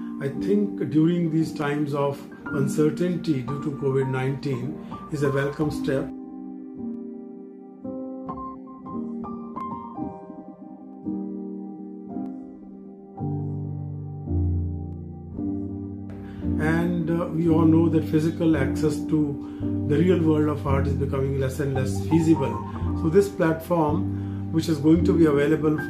I think during these times of uncertainty due to COVID 19 is a welcome step. and uh, we all know that physical access to the real world of art is becoming less and less feasible so this platform which is going to be available